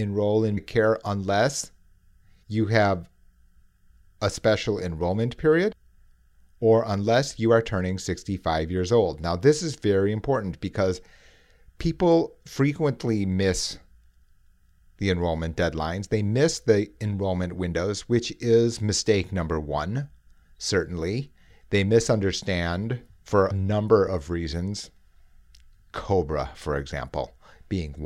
enroll in Medicare unless you have a special enrollment period or unless you are turning 65 years old. Now, this is very important because people frequently miss the enrollment deadlines. They missed the enrollment windows, which is mistake number one, certainly. They misunderstand for number of reasons. COBRA, for example, being